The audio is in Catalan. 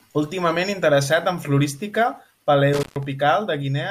Últimament interessat en florística Paleotropical de Guinea